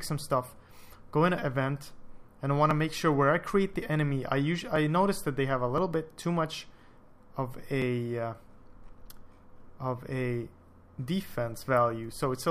some stuff. Go into event and I want to make sure where I create the enemy, I usually I notice that they have a little bit too much of a uh, of a defense value. So it's a,